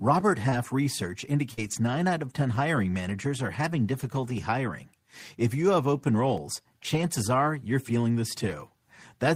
Robert Half research indicates nine out of 10 hiring managers are having difficulty hiring. If you have open roles, chances are you're feeling this too. That's